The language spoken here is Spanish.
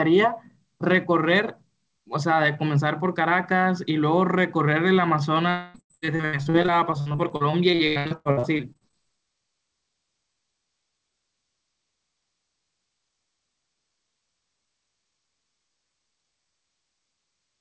gustaría recorrer, o sea, de comenzar por Caracas y luego recorrer el Amazonas desde Venezuela, pasando por Colombia y llegando hasta Brasil?